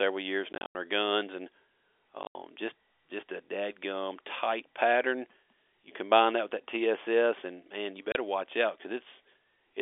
several years now in our guns, and um, just just a dadgum tight pattern. You combine that with that TSS, and man, you better watch out because it's